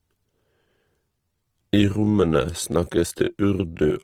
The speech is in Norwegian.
I rommene snakkes det urdu